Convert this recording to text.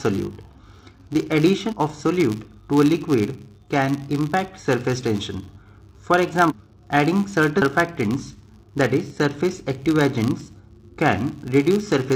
solute. The addition of solute to a liquid can impact surface tension for example, adding certain surfactants that is surface active agents can reduce surface